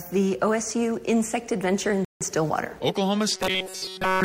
the OSU Insect Adventure in Stillwater. Oklahoma State's Dr.